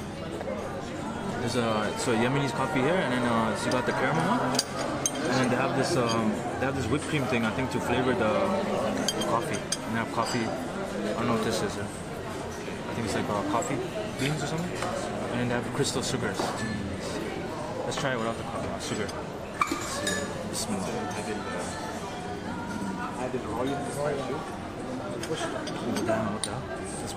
It's a, it's Yemeni's coffee here, and then uh, so you got the caramel one. And they have this um, they have this whipped cream thing, I think, to flavor the, the coffee. And they have coffee. I don't know what this is. Here. Uh, I think it's like uh, coffee beans or something. And then they have crystal sugars. Jeez. Let's try it without the coffee, uh, sugar. Let's see. Uh, I did royal Damn, what the hell? That's